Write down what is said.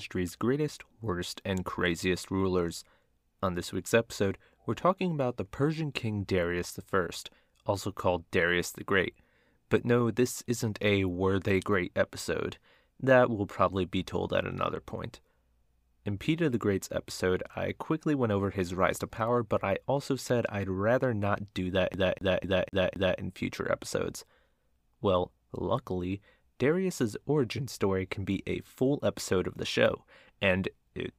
history's greatest, worst, and craziest rulers. On this week's episode, we're talking about the Persian king Darius I, also called Darius the Great. But no, this isn't a Were They Great episode. That will probably be told at another point. In Peter the Great's episode, I quickly went over his rise to power, but I also said I'd rather not do that in future episodes. Well, Luckily, Darius's origin story can be a full episode of the show, and it